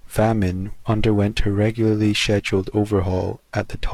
"Vammen" underwent her regularly scheduled overhaul at the Todd